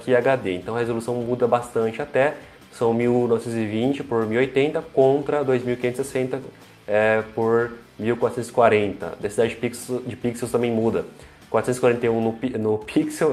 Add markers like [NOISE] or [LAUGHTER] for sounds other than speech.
é HD. Então a resolução muda bastante até, são 1920 por 1080 contra 2560 é, por 1440. A densidade de pixels, de pixels também muda. 441 no, no [LAUGHS] pixel,